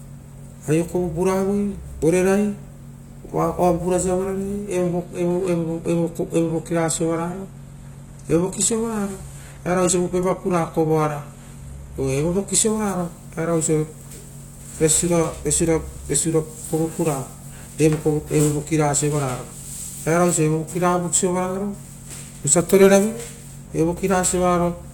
aiokovo puraroi vorerei oavu purasia evo vokira ga sovavaroia evovia sovararo eara ga vosa vopera pura kovoara oo evo voia sovararo oaia oisio voresiura kovo pura evo vokiraga sovararo, earaga osa evo vokiaraga sovararo vosia toreravere evovokiraga sovararo